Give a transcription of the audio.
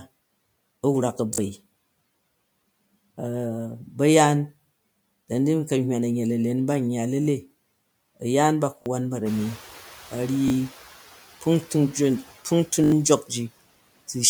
a wrak abvoi bayaan da ni di nkam hywa ni ban yya alele nyaan ba ku won buzami towyyi kprang tun jin, kpung tun yok ji ʒu